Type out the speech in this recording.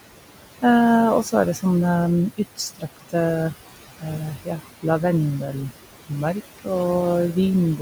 Og så er det sånne utstrakte, ja, lavendelmark og vingårder.